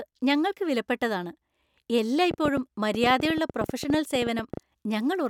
ഞങ്ങൾക്ക് വിലപ്പെട്ടതാണ്, എല്ലായ്‌പ്പോഴും മര്യാദയുള്ള പ്രൊഫഷണൽ സേവനം ഞങ്ങൾ